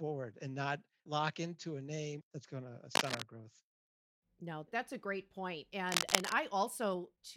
forward and not lock into a name that's going to stunt our growth. No, that's a great point. And and I also